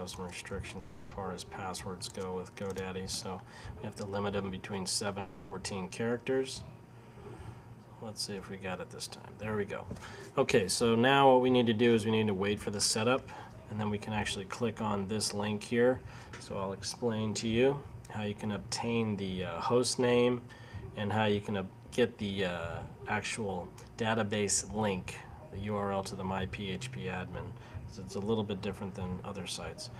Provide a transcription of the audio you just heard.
have some restrictions far as passwords go with GoDaddy, so we have to limit them between 7 14 characters. Let's see if we got it this time. There we go. Okay, so now what we need to do is we need to wait for the setup, and then we can actually click on this link here. So I'll explain to you how you can obtain the uh, host name and how you can get the uh, actual database link the URL to the MyPHP admin. So it's a little bit different than other sites.